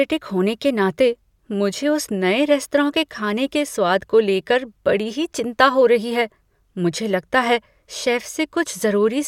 Critic होने के नाते, मुझे उस नए रेस्तरां के खाने के स्वाद को लेकर बड़ी ही चिंता हो रही है। मुझे लगता है शेफ से कुछ ज़रूरी